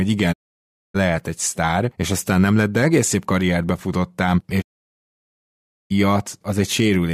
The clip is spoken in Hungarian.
hogy igen, lehet egy sztár, és aztán nem lett, de egész szép karrierbe futottam, és díjat, az egy sérülés